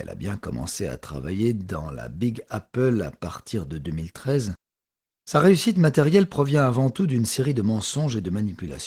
elle a bien commencé à travailler dans la Big Apple à partir de 2013, sa réussite matérielle provient avant tout d'une série de mensonges et de manipulations.